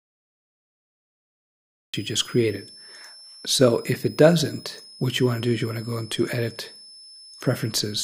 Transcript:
you just created. So if it doesn't, what you want to do is you want to go into Edit, Preferences,